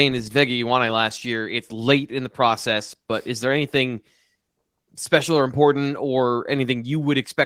as Vega Ioane last year. It's late in the process, but is there anything special or important or anything you would expect